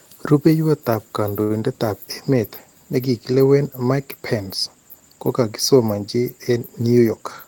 Rubeiywotab kandoindetab emeet nekikileween Mike Pence kokakisomanchi en New York